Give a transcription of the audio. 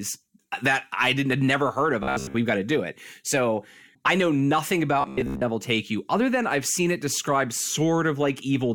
that I didn't had never heard of. I was like, we've got to do it. So I know nothing about May the Devil Take You, other than I've seen it described sort of like Evil